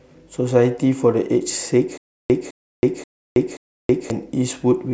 Society For The Aged Sick and Eastwood